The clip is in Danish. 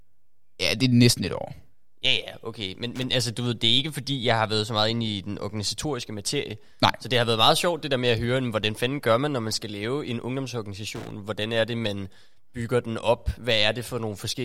Ja, det er næsten et år. Ja, ja, okay. Men, men altså, du ved, det er ikke fordi, jeg har været så meget inde i den organisatoriske materie. Nej. Så det har været meget sjovt, det der med at høre, hvordan fanden gør man, når man skal lave en ungdomsorganisation? Hvordan er det, man bygger den op? Hvad er det for nogle forskellige